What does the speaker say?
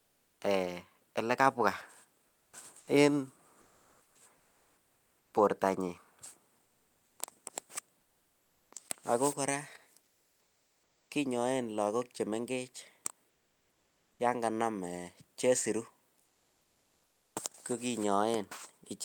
elekabwa en bortanyin ak ko kora kinyoen lokok chemeng'ech yoon kanam Um chesiru ko kinyoen